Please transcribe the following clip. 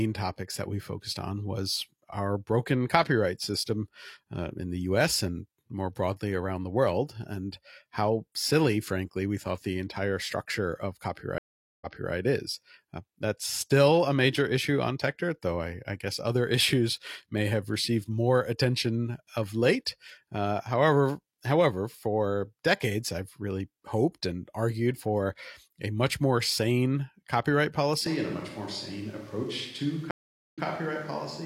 topics that we focused on was our broken copyright system uh, in the US and more broadly around the world, and how silly, frankly, we thought the entire structure of copyright is. Uh, that's still a major issue on Techdirt, though I, I, guess other issues may have received more attention of late. Uh, however, However, for decades, I've really hoped and argued for a much more sane copyright policy and a much more sane approach to copyright policy.